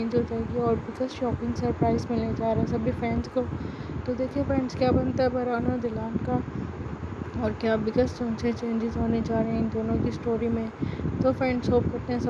change हो जाएगी और बिकॉज शॉपिंग सरप्राइज़ मिलने जा रहा है सभी फैंस को तो देखिए फ्रेंड्स क्या बनता है बरानो जलान का और क्या बिगेस्ट उनसे चेंजेस होने जा रहे हैं इन दोनों की स्टोरी में तो फ्रेंड्स होप करते हैं